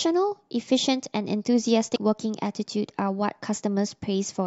professional efficient and enthusiastic working attitude are what customers praise for